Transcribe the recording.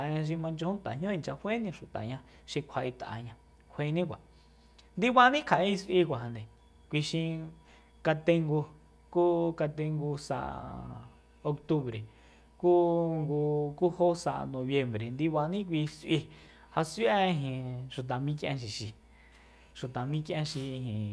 xi manchyajun tajñú inchya faéni xutaña xi kjua'et'aña kjuaeni kua ndibani kja'e s'ui kuajande kui xi katengu ku katengu sa octubre ku ngu ku jo sa nobiembre ndibani kui s'ui ja s'ui'e ijin xuta mik'ienxixi xuta mik'ien xi ijin